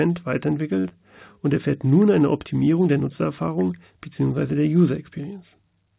weiterentwickelt und erfährt nun eine Optimierung der Nutzererfahrung bzw. der User Experience.